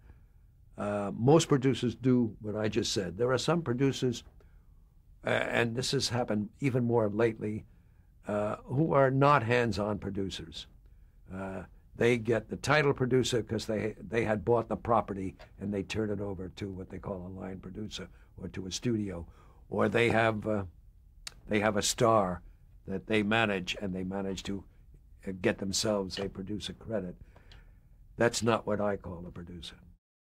Uh, most producers do what I just said. There are some producers, uh, and this has happened even more lately, uh, who are not hands-on producers. Uh, they get the title producer because they they had bought the property and they turn it over to what they call a line producer or to a studio, or they have uh, they have a star that they manage and they manage to get themselves a producer credit. That's not what I call a producer.